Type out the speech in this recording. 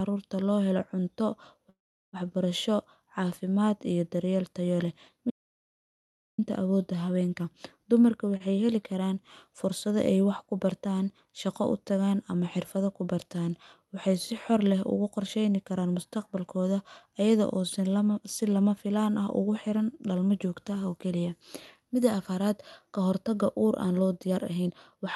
caruurta loohelo cunto waxbarasho caafimad iyo daryeel Tayo leh. Mida xoojinta awooda haweenka dumarku waxey heli karaan fursadho ey wax kubartaan shaqo utagaan ama xirfadho kubartaan. Waxey si xor leh uguqorsheyni karaan mustaqbalkoodha iyadha oo silamafilaan ah uguxiran dalma jooto ah oo Kali ah. Mida afaraad kahortagu uur aan loodiyaar ahen. Waxaa